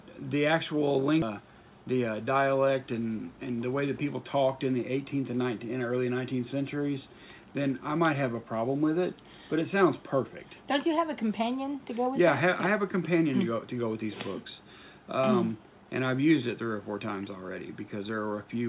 the actual lingo the the uh, dialect and, and the way that people talked in the 18th and 19th and early 19th centuries, then I might have a problem with it. But it sounds perfect. Don't you have a companion to go with? Yeah, ha I have a companion to mm-hmm. go to go with these books. Mm. Um, and I've used it three or four times already because there were a few